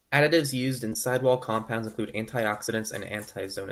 Additives used in sidewall compounds include antioxidants and antiozonants.